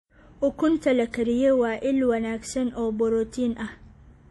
Ukunta la kariyey waa il wanaagsan oo borotiin ah.